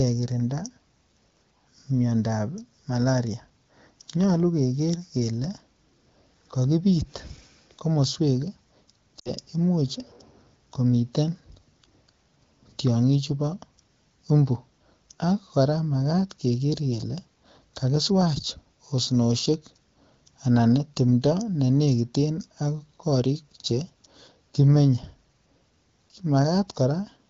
sikekerinda miondab malaria, nyolu keker kele kokibit komoswek cheimuch komiten tiongichubo mbu ak koraa makaat kele kakiswach osnoshek anan timndo nenekiten ak korik chekimenyee, makaat koraa